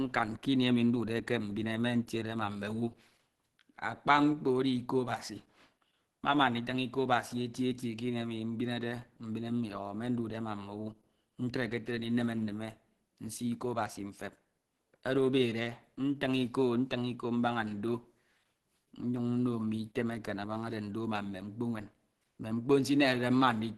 nkam kini emi nduke ke mbine me ntiede ma mmowu akpa mkpo edo iko Abasi. mmama nditin iko Abasi eti eti kini emi mbinede mbine mmi o me ndude ma mmowu nkreketre ndireme nneme nsi iko Abasi mtep. oro ebede ntin iko. ntin iko mbana ndo. nyin nno mme item ekan abapado ndo ma mme mkpo enwen. mme mkpo nsinelude de mma nditin